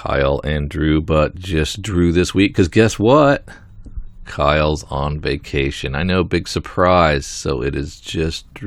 Kyle and Drew, but just Drew this week because guess what? Kyle's on vacation. I know, big surprise. So it is just